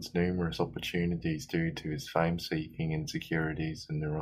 numerous opportunities due to his fame-seeking, insecurities and